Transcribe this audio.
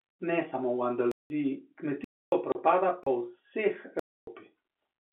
Ne samo v Andaluziji, kmetijstvo propada po vseh Evropi.